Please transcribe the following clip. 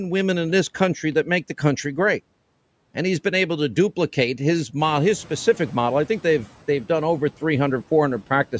and women in this country that make the country great. And he's been able to duplicate his mod, his specific model. I think they've they've done over 300, 400 practices